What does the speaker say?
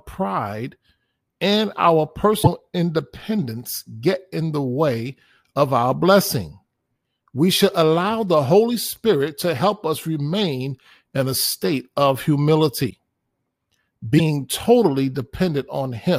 pride and our personal independence get in the way of our blessing. We should allow the Holy Spirit to help us remain in a state of humility, being totally dependent on Him